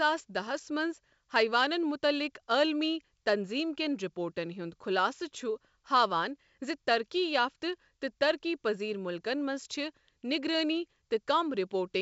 ساس داہس منز حیوانن متعلق عالمی تنظیم کین رِپورٹن ہُند خُلاصہٕ چُھ ہاوان زِ ترقی یافتہٕ تہٕ ترقی پذیر مُلکن منز چِھ نگرٲنی تہٕ کم رپورٹنگ